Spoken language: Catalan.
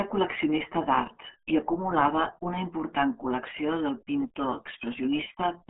Era col·leccionista d'art, i acumulava una important col·lecció del pintor expressionista